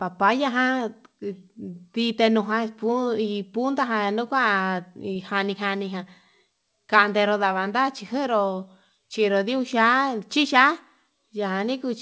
papaya ján ndita ñojan kuu hi puntajan kuan jani janijan, kandivaru janadachiro chino nro xhian nanchiya yanikuchi